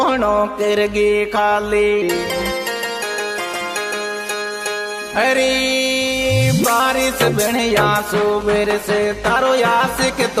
कोनो कर गे खाली अरे बारिश बिन या बिर से तारो या सिख